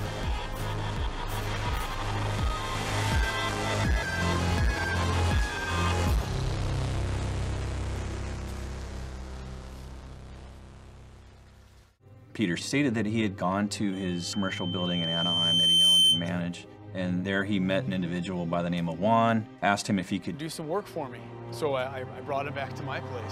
Peter stated that he had gone to his commercial building in Anaheim that he owned and managed, and there he met an individual by the name of Juan, asked him if he could do some work for me. So I, I brought him back to my place.